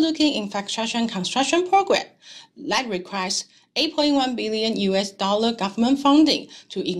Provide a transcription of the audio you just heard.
infrastructure construction program that requires 8.1 billion US dollar government funding to